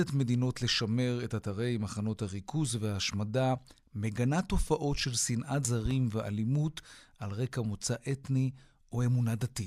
מדינות לשמר את אתרי מחנות הריכוז וההשמדה, מגנה תופעות של שנאת זרים ואלימות על רקע מוצא אתני או אמונה דתית.